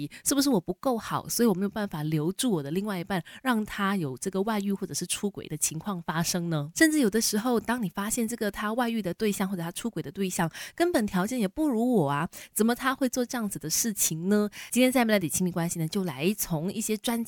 是不是我不够好，所以我没有办法留住我的另外一半，让他有这个外遇或者是出轨的情况发生呢？甚至有的时候，当你发现这个他外遇的对象或者他出轨的对象，根本条件也不如我啊，怎么他会做这样子的事情呢？今天在我们的亲密关系呢，就来从一些专